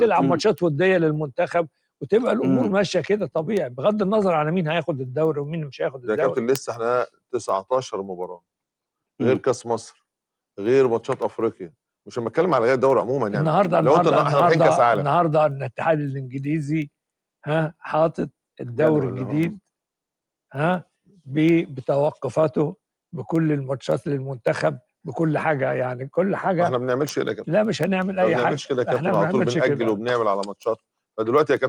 وتلعب ماتشات وديه للمنتخب وتبقى الامور ماشيه كده طبيعي بغض النظر على مين هياخد الدوري ومين مش هياخد الدوري ده يا كابتن لسه احنا 19 مباراه غير كاس مصر غير ماتشات افريقيا مش لما اتكلم على غير الدوري عموما يعني النهارده لو النهارده احنا رايحين كاس عالم النهارده الاتحاد الانجليزي ها حاطط الدوري الجديد ها بتوقفاته بكل الماتشات للمنتخب بكل حاجه يعني كل حاجه احنا ما بنعملش كده كابتن لا مش هنعمل اي حاجه ما بنعملش كده يا كابتن على طول بنأجل وبنعمل على ماتشات فدلوقتي يا كابتن احنا